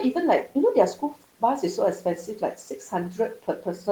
even like you know their school bus is so expensive like six hundred per person